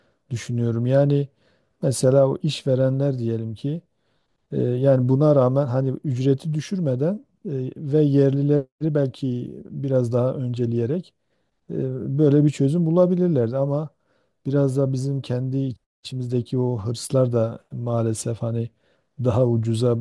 düşünüyorum. Yani mesela o işverenler diyelim ki e, yani buna rağmen hani ücreti düşürmeden e, ve yerlileri belki biraz daha önceleyerek e, böyle bir çözüm bulabilirlerdi ama biraz da bizim kendi içimizdeki o hırslar da maalesef hani daha ucuza